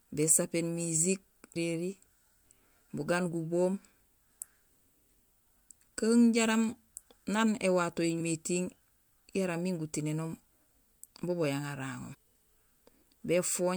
Bésapéén music, jiréri, bugaan guboom kun jaraam naan éwato énumé étiiŋ yara miin gutinénoombubo yang araŋoom, béfooñ